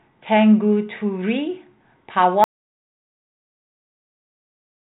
Tanguturi Pawan